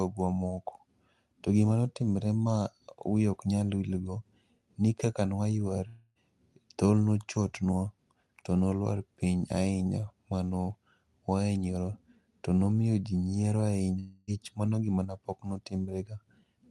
jogwa ma moko. To gima notimre ma wiya ok nyal wil go, ni kaka nwayware, thol nochotnwa to nwalwar piny ahinya ma nwa wahinyra. To nomiyo ji nyiero ahinya kech mano gima pok notimre ga